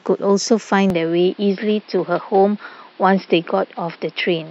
could also find their way easily to her home once they got off the train